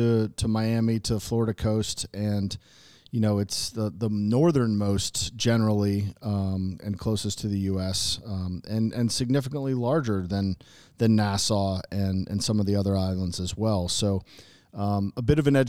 to to Miami, to Florida coast, and you know, it's the, the northernmost generally um, and closest to the U.S. Um, and and significantly larger than than Nassau and and some of the other islands as well. So. Um, a bit of an